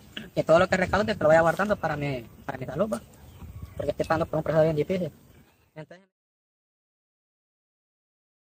que todo lo que recaude, te lo vaya guardando para mi, para mi salud, pues, porque estoy pasando por un proceso bien difícil. Entonces me dijo, mira, lo que yo te quiero ayudar también. Me, ella